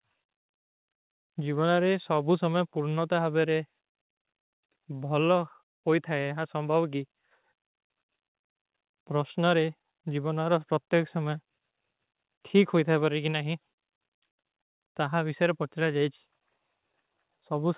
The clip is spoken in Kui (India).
ଜିଵନାରେ ସବୁ ସମଯ ପୁର୍ଣତା ହାବେରେ ଭଲା ହୋଈ ଥାଯେ, ହାଁ ସମଭାଵଗୀ। ପ୍ରସ୍ଣାରେ ଜିଵନାରେ ପ୍ରତ୍ତେକ ସମଯ ଠୀକ ହୋଈ ଥାଯେ ବାରେ କୀ ନାହୀ। ତାହାଂ ଵିଶେର ପଚ୍ଚରା ଜାଯେଚ। ସବୁ